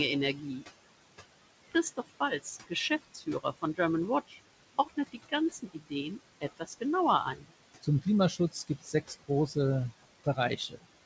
Energie. Christoph Balz, Geschäftsführer von German Watch, ordnet die ganzen Ideen etwas genauer ein. Zum Klimaschutz gibt es sechs große Bereiche.